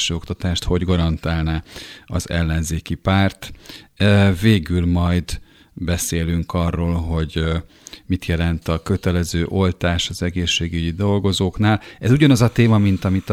felsőoktatást hogy garantálná az ellenzéki párt. Végül majd beszélünk arról, hogy mit jelent a kötelező oltás az egészségügyi dolgozóknál. Ez ugyanaz a téma, mint amit